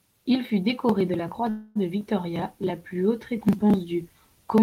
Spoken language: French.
Il fut décoré de la Croix de Victoria, la plus haute récompense du